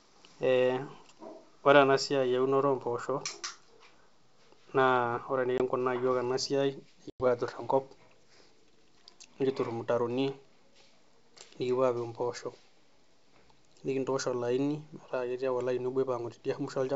ore ena siai eunore ompoosho naa ore enikinkunaa yiok ena siai, ekipuo aatur enkop ,nikitur irmutaroni nikipuo apik mpoosho ,nikintosha olaini metaa ketii ake oleini aipanga tidialo musho